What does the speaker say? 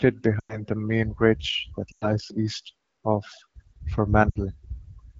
behind the main ridge that lies east of Fremantle.